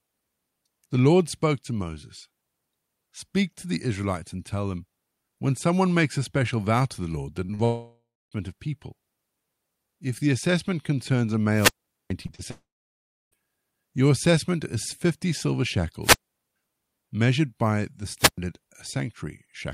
The Lord spoke to Moses Speak to the Israelites and tell them, when someone makes a special vow to the Lord that involves assessment of people, if the assessment concerns a male 20 to 60 your assessment is 50 silver shekels, measured by the standard sanctuary